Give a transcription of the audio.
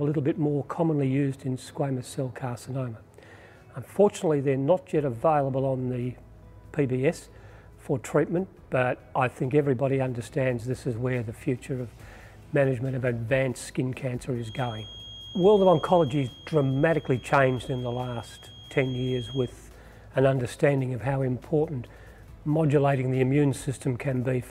a little bit more commonly used in squamous cell carcinoma. Unfortunately, they're not yet available on the PBS for treatment, but I think everybody understands this is where the future of management of advanced skin cancer is going. The World of oncology has dramatically changed in the last 10 years with an understanding of how important modulating the immune system can be for